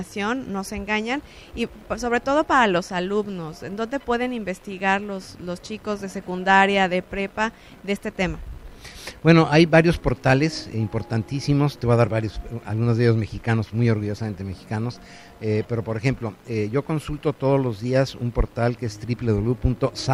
información, nos engañan, y sobre todo para los alumnos, ¿en dónde pueden investigar los, los chicos de secundaria, de prepa, de este tema? Bueno, hay varios portales importantísimos, te voy a dar varios, algunos de ellos mexicanos, muy orgullosamente mexicanos, eh, pero por ejemplo, eh, yo consulto todos los días un portal que es www.sciencedaily.com